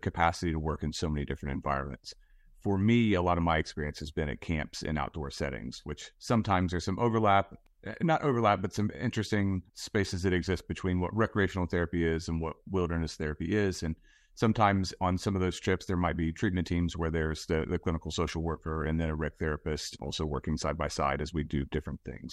capacity to work in so many different environments. For me, a lot of my experience has been at camps and outdoor settings, which sometimes there's some overlap, eh, not overlap, but some interesting spaces that exist between what recreational therapy is and what wilderness therapy is. And sometimes on some of those trips, there might be treatment teams where there's the, the clinical social worker and then a rec therapist also working side by side as we do different things